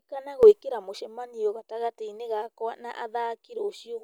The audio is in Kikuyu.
ririkana gwĩkĩra mũcemanio gatagatĩ-inĩ gakwa na athaki rũciũ